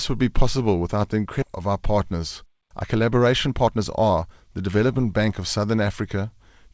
would be possible without the incredible of our partners. Our collaboration partners are the Development Bank of Southern Africa,